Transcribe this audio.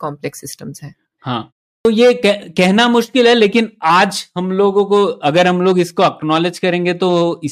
complex systems हैं हाँ तो ये कह, कहना मुश्किल है लेकिन आज हम लोगों को अगर हम लोग इसको अक्नोलेज करेंगे तो